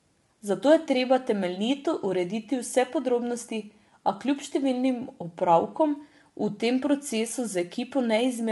zato je treba temeljito urediti vse podrobnosti, a kljub številnim opravkom v tem procesu z ekipo neizmerno